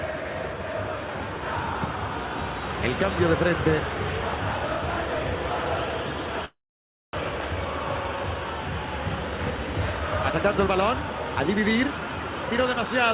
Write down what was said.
El cambio de frente. Asaltando el balón, a dividir, tiro demasiado,